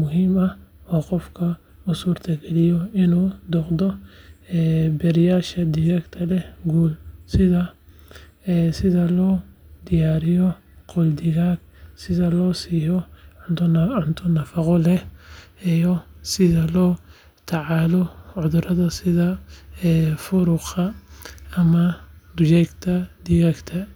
muhiim ah oo qofka u suurtagelinaya inuu noqdo beeraley digaag leh guul, sida: sida loo diyaariyo qol digaag, sida loo siiyo cunto nafaqo leh, iyo sida loola tacaalo cudurrada sida furuqa ama durayga digaagga.